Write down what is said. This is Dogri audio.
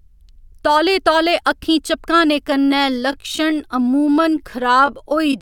तौले तौले अक्खीं झपकाने कन्नै लक्षण अमूमन खराब होई